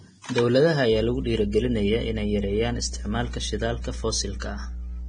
Dowladaha ayaa lagu dhiirigelinayaa inay yareeyaan isticmaalka shidaalka fosilka ah.